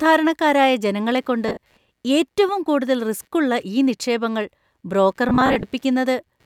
സാധാരണക്കാരായ ജനങ്ങളെക്കൊണ്ട് ഏറ്റവും കൂടുതൽ റിസ്ക്കുള്ള ഈ നിക്ഷേപങ്ങൾ ബ്രോക്കർമാർ എടുപ്പിക്കുന്നത്